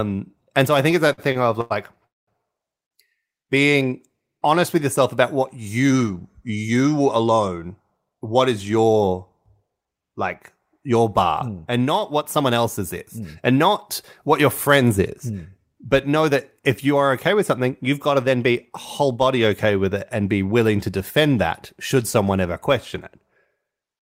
and so I think it's that thing of like, being honest with yourself about what you, you alone, what is your like your bar mm. and not what someone else's is mm. and not what your friends is. Mm. But know that if you are okay with something, you've got to then be whole body okay with it and be willing to defend that should someone ever question it.